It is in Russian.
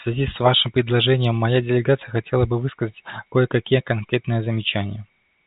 связи с вашим предложением моя делегация хотела бы высказать кое-какие конкретные замечания.